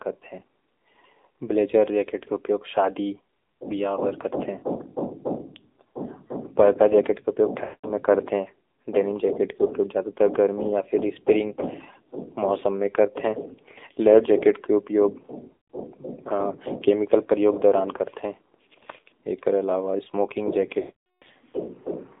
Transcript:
करते। लैब में काम करे के समय एकर इस्तेमाल करते। ब्लैजर के इस्तेमाल शादी पार्टी में जाए के काम आएल।